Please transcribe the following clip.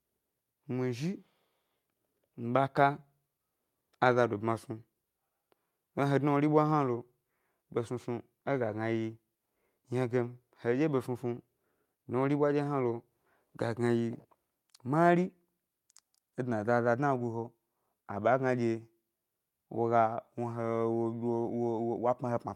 mi zhi mi ɓa ka azado bmasnu, don he dna é wori ʻbwa hna lo he snusnu é ga gna yi ynage m, heɗye ɓesnusnu dna é wori ʻɓwa hna lo ga gna yi mari é dna zaza dna lo gu he a ɓa gna wo ga wna he wo pma he